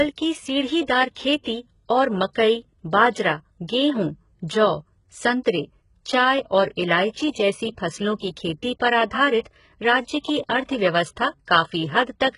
की सीढ़ीदार खेती और मकई, बाजरा, गेहूँ, जौ, संतरे, चाय और इलायची जैसी फसलों की खेती पर आधारित राज्य की अर्थव्यवस्था काफी हद तक